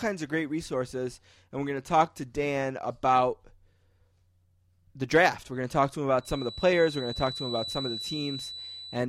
kinds of great resources. And we're going to talk to Dan about the draft. We're going to talk to him about some of the players. We're going to talk to him about some of the teams. And